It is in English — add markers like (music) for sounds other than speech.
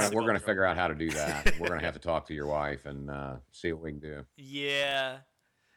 gonna we're gonna figure out how to do that. we're gonna have to talk to your wife and uh, see what we can do. (laughs) Yeah.